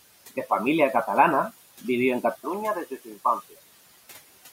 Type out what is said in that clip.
De familia catalana, vivió en Cataluña desde su infancia.